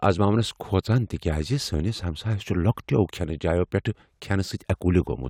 آزماونس کھوژان تکیازِ سٲنس ہمسایس چھ لۄکٹیو کھینہٕ جایو پیٹھ کھینہٕ سۭتۍ ایکولی گومت۔